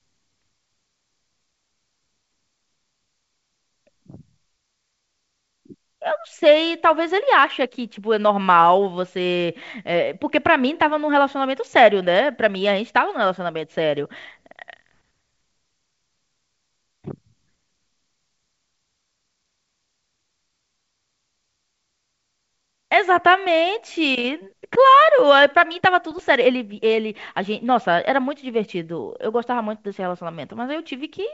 Não sei, talvez ele ache que, tipo, é normal você. é, porque pra mim tava num relacionamento sério, né? Pra mim a gente tava num relacionamento sério. Exatamente! Claro! é, Pra mim tava tudo sério. Ele, vi- ele, a gente, nossa, era muito divertido. Eu gostava muito desse relacionamento, mas eu tive que.